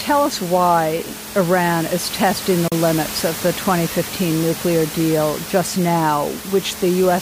Tell us why Iran is testing the limits of the 2015 nuclear deal just now, which the U.S.